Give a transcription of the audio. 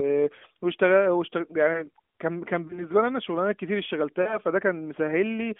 و... واشتغل... واشتغل يعني كان كان بالنسبه لي انا شغلانات كتير اشتغلتها فده كان مسهل لي